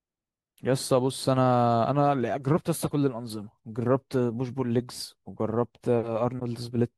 يا اسطى بص انا انا اللي- جربت يا اسطى كل الانظمه جربت بوش بول ليجز وجربت ارنولد سبليت